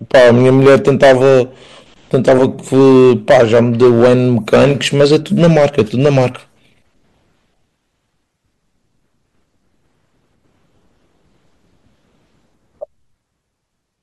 Pá, a minha mulher tentava, tentava que, pá, já me deu N mecânicos, mas é tudo na marca, é tudo na marca.